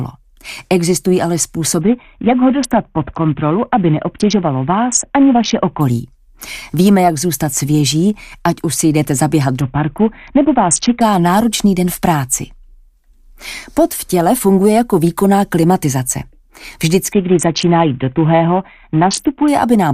Existují ale způsoby, jak ho dostat pod kontrolu, aby neobtěžovalo vás ani vaše okolí. Víme, jak zůstat svěží, ať už si jdete zaběhat do parku, nebo vás čeká náročný den v práci. Pot v těle funguje jako výkonná klimatizace. Vždycky, když začíná jít do tuhého, nastupuje, aby nám